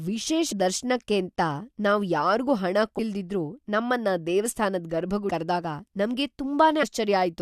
ವಿಶೇಷ ದರ್ಶನಕ್ಕೇಂತ ನಾವ್ ಯಾರ್ಗೂ ಹಣ ಕೊಟ್ಟಿಲ್ದಿದ್ರೂ ನಮ್ಮನ್ನ ದೇವಸ್ಥಾನದ್ ಗರ್ಭಗುಡಿಗ್ ಕರ್ದಾಗ ನಮ್ಗೆ ತುಂಬಾನೇ ಆಶ್ಚರ್ಯ ಆಯ್ತು.